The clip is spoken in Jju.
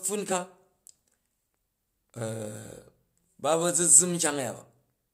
ka̱pffun ka, ba bvo zuzzum nkyang a̱ya ba